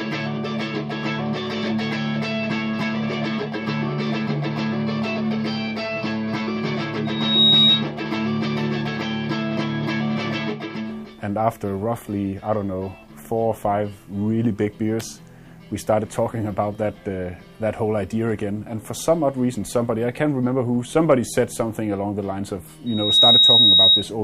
And after roughly, I don't know, four or five really big beers, we started talking about that uh, that whole idea again. And for some odd reason, somebody I can't remember who somebody said something along the lines of you know started talking about this old